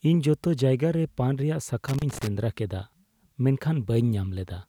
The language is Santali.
ᱤᱧ ᱡᱚᱛᱚ ᱡᱟᱭᱜᱟᱨᱮ ᱯᱟᱱ ᱨᱮᱭᱟᱜ ᱥᱟᱠᱟᱢᱤᱧ ᱥᱮᱸᱫᱨᱟ ᱠᱮᱫᱟ ᱢᱮᱱᱠᱷᱟᱱ ᱵᱟᱹᱧ ᱧᱟᱢ ᱞᱮᱫᱟ ᱾